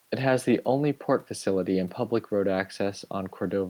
It has the only port facility and public road access on Cordova